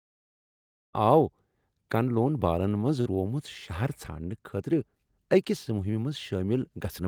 ییٚلہ مےٚ فون آو کن لون بالن منٛز روومت شہر ژھانڈنہٕ خٲطرٕ أکس مہمہ منٛز شٲمل گژھنہٕ